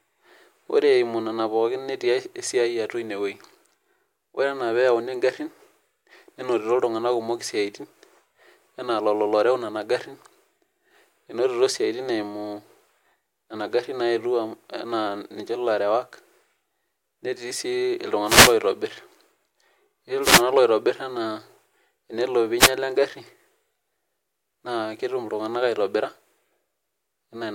ore eimu nena pookin, netii esiai ine wueji, ore ana pee eyauni garin nenotito iltunganak kumok isiatinanaa lelo looreu nena garin. enotito siatin eimu, nena garin naayetuo anaa ninche ilarewak, netii sii iltunganak loitobir, ketii iltunganak laa tenelo pe eingiala egari, anaa netum iltungank aitobira, anaa